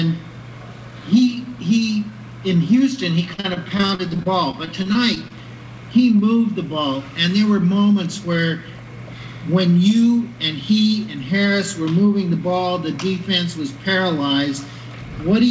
he he in Houston he kind of pounded the ball, but tonight he moved the ball and there were moments where when you and he and Harris were moving the ball, the defense was paralyzed. What do